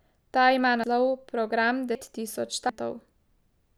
Ta ima naslov Program deset tisoč talentov.